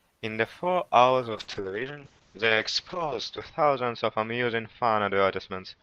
In the four hours of television, they're exposed to thousands of amusing, fun advertisements.